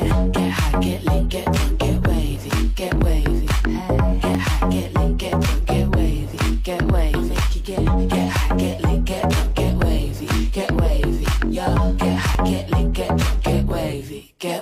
get, get high, get lit, get drunk, get wavy, get wavy. Get high, get lit, get drunk, get wavy, get wavy. Get, get high, get lit, get drunk, get wavy, get wavy. Yeah. get high, get lit, get drunk, get wavy, get